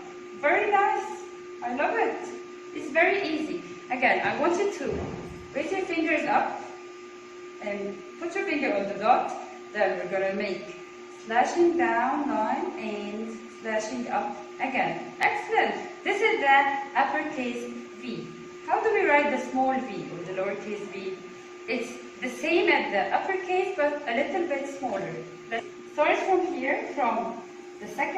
Very nice. I love it. It's very easy. Again, I want you to raise your fingers up and Put your finger on the dot. Then we're going to make slashing down line and slashing up again. Excellent. This is the uppercase V. How do we write the small v or the lowercase v? It's the same as the uppercase but a little bit smaller. Let's starts from here, from the second